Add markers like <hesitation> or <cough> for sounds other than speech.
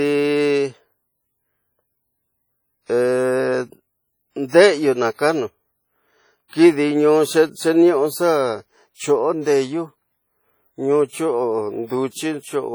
kidí <hesitation> ndeyu xa kanu kidí in xeniu xa iyo ndeyu ñu iyo ndetiyi ñyo